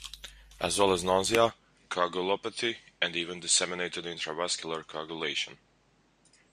As well as nausea, coagulopathy, and even disseminated intravascular coagulation.